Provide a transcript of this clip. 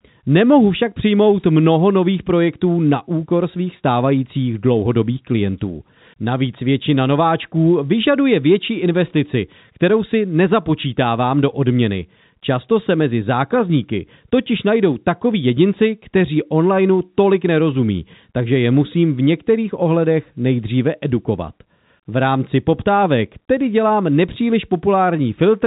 Nemohu však přijmout mnoho nových projektů na úkor svých stávajících dlouhodobých klientů. Navíc většina nováčků vyžaduje větší investici, kterou si nezapočítávám do odměny. Často se mezi zákazníky totiž najdou takoví jedinci, kteří onlineu tolik nerozumí, takže je musím v některých ohledech nejdříve edukovat. V rámci poptávek tedy dělám nepříliš populární filtr